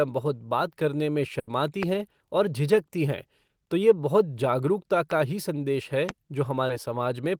बहुत बात करने में शर्माती हैं और झिझकती हैं तो यह बहुत जागरूकता का ही संदेश है जो हमारे समाज में